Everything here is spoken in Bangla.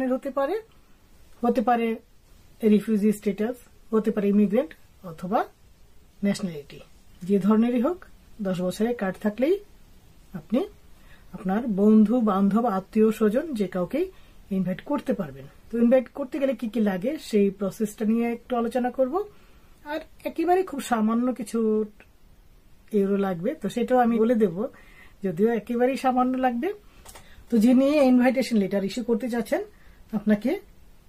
হতে পারে হতে পারে রিফিউজি স্টেটাস হতে পারে ইমিগ্রেন্ট অথবা ন্যাশনালিটি যে ধরনেরই হোক দশ বছরের কার্ড থাকলেই আপনি আপনার বন্ধু বান্ধব আত্মীয় স্বজন যে কাউকেই ইনভাইট করতে পারবেন তো ইনভাইট করতে গেলে কি কি লাগে সেই প্রসেসটা নিয়ে একটু আলোচনা করব আর একেবারে খুব সামান্য কিছু ইউরো লাগবে তো সেটাও আমি বলে দেব যদিও একেবারেই সামান্য লাগবে তো যিনি ইনভাইটেশন লেটার ইস্যু করতে চাচ্ছেন আপনাকে